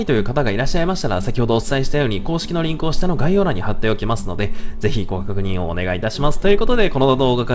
いという方がいらっしゃいましたら、先ほどお伝えしたように公式のリンクを下の概要欄に貼っておきますので、ぜひご確認をお願いいたします。ということで、この動画が